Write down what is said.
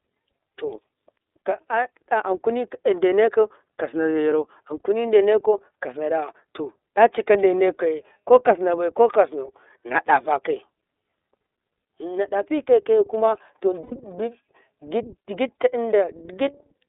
to aa ankuni ankuni denekau kasna gero ankuni denekau kasna dawa to ɗaci kade nekaye kokas nabai ko kasnau nadafake na dafikage kuma to bi gid ta inda gita